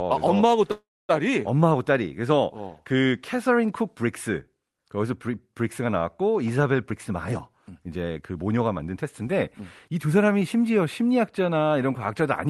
아, 엄마하고 딸이? 엄마하고 딸이. 그래서 어. 그 캐서린 쿡 브릭스 거기서 브릭스가 나왔고 이사벨 브릭스 마이어 이제 그 모녀가 만든 테스트인데 음. 이두 사람이 심지어 심리학자나 이런 과학자도